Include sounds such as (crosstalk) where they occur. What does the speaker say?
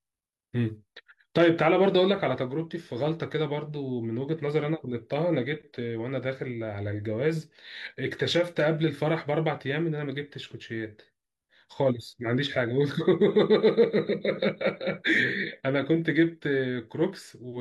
مم. طيب تعالى برضه اقول لك على تجربتي في غلطه كده برضه من وجهه نظر انا غلطتها انا جبت آه، وانا داخل على الجواز اكتشفت قبل الفرح باربع ايام ان انا ما جبتش كوتشيات خالص ما عنديش حاجه (laughs) انا كنت جبت كروكس و...